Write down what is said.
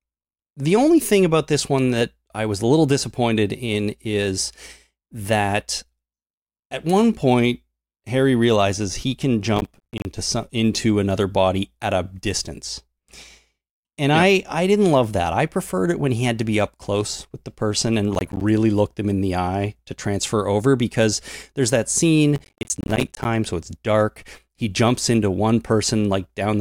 the only thing about this one that I was a little disappointed in is that at one point Harry realizes he can jump into some, into another body at a distance. And yeah. I I didn't love that. I preferred it when he had to be up close with the person and like really look them in the eye to transfer over because there's that scene, it's nighttime so it's dark. He jumps into one person like down